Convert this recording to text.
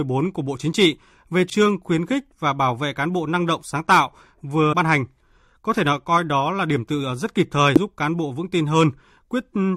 14 của Bộ Chính trị về trương khuyến khích và bảo vệ cán bộ năng động sáng tạo vừa ban hành. Có thể nói coi đó là điểm tựa rất kịp thời giúp cán bộ vững tin hơn, quyết